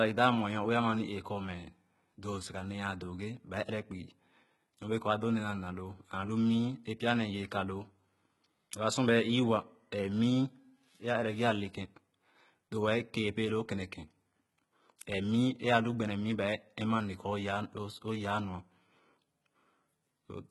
ama kor do sìga nee ãã dooge ba ɛrɛ kpugì nor-bee kor a donee naa le na loo and alu mii pya nee yereka loo aba sor bae ìì wa ẽẽh mìì a ɛrɛ ge ale kèn dowa ẽẽ keeh pee loo kèn-ne-kèn ẽẽh mìì ẽẽ alu gbene mìì ba ɛm-ane kor o yaa nua